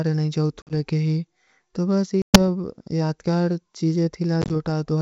ନହୀଂ ଚାଓ ଥୁଲେ କହୀଂ। ତୋ ବସ ସବ ଯାଦକାର ଚୀଜେ ଥୀଲା, ଜୋ ତା